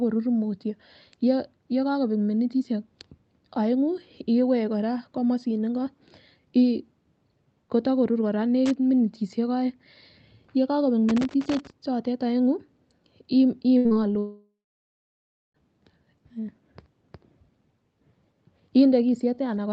kotakorur mutyo. Yekokobek minitishek oengu iweche Koraa komosin inko Ii kotakorur Koraa nekit minitishek oeng , yekokobek minitishek chotet oengu imolu Inde kisyet anan